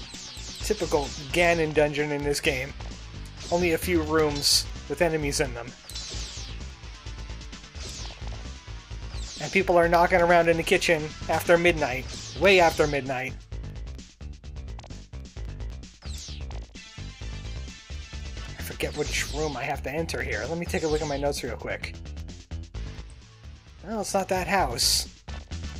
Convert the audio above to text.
Typical Ganon dungeon in this game. Only a few rooms with enemies in them. And people are knocking around in the kitchen after midnight, way after midnight, forget which room I have to enter here. Let me take a look at my notes real quick. No, it's not that house.